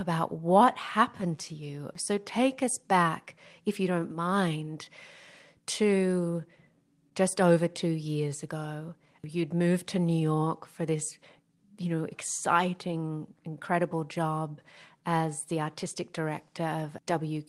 about what happened to you. So take us back, if you don't mind, to just over two years ago. You'd moved to New York for this, you know, exciting, incredible job as the artistic director of